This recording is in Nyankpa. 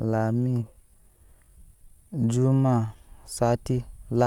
lami, jumaa, sati,